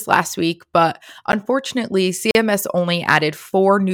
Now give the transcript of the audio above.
last week, but unfortunately, CMS only added four new